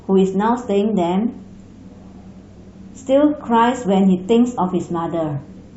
who is now staying them still cries when he thinks of his mother